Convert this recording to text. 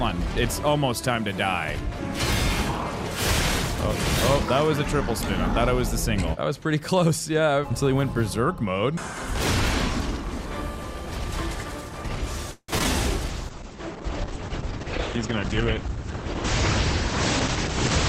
on. It's almost time to die. Oh, oh, that was a triple spin. I thought it was the single. That was pretty close, yeah, until he went berserk mode. He's gonna do it.